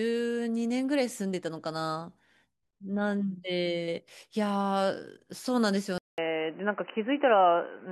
12年ぐらい住んでたのかな。なんで、いやー、そうなんですよね。で、なんか気づいたら、う